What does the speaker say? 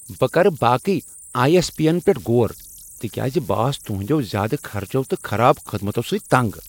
بہٕ کَرٕ باقی آیی ایس پی ین پیٹھ غور تِکیازِ بہٕ آس تُہندِیو زیادٕ خرچو تہٕ خراب خدمتو سۭتۍ تنگ۔